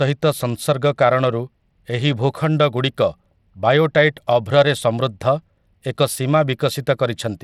ସହିତ ସଂସର୍ଗ କାରଣରୁ ଏହି ଭୂଖଣ୍ଡ ଗୁଡ଼ିକ ବାୟୋଟାଇଟ୍ ଅଭ୍ରରେ ସମୃଦ୍ଧ ଏକ ସୀମା ବିକଶିତ କରିଛନ୍ତି ।